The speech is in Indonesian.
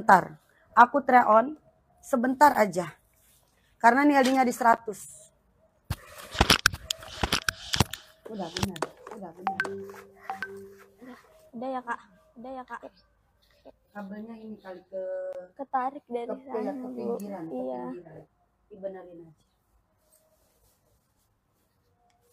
Sebentar. Aku try on sebentar aja. Karena nih di 100. Udah benar. Udah, udah ya, Kak kabelnya ini kali ke ketarik dari ke, sana ke pinggiran, ke iya. Dibenerin aja.